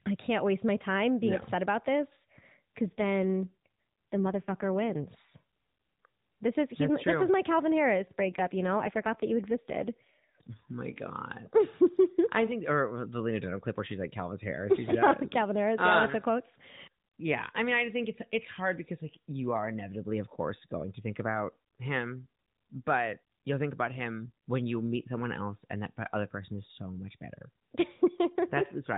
I can't waste my time being no. upset about this because then the motherfucker wins. This is he's, this is my Calvin Harris breakup, you know? I forgot that you existed. Oh my god. I think or the Lena Dunham clip where she's like Calvin Harris. She's Calvin Harris, uh, yeah, with uh, the quotes. Yeah. I mean, I think it's it's hard because like you are inevitably, of course, going to think about him but you'll think about him when you meet someone else and that other person is so much better. that's, that's what